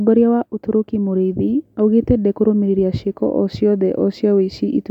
wa ũtũrũki Mũrĩithi augete ndĩkũmĩrĩria cieko o ciothe o cia uici